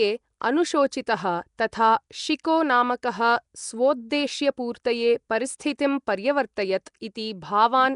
अनुशोचितः, तथा शिको नामकः स्वोद्देश्यपूर्तये परिस्थितिं पर्यवर्तयत् इति भावान्